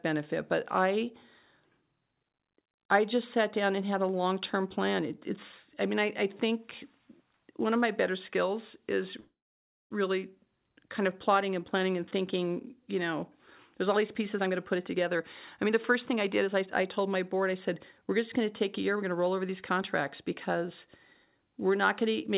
benefit. But I, I just sat down and had a long term plan. It, it's, I mean, I, I think one of my better skills is really kind of plotting and planning and thinking, you know, there's all these pieces I'm going to put it together. I mean, the first thing I did is I, I told my board, I said, we're just going to take a year, we're going to roll over these contracts because we're not going to